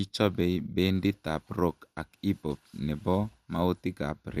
kichobei benditab rock ak hip-hop ne bo maotikab